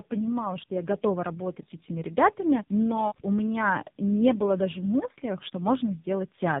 понимала, что я готова работать с этими ребятами, но у меня не было даже в мыслях, что можно сделать театр